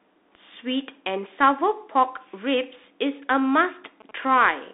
sweet and sour pork ribs is a must try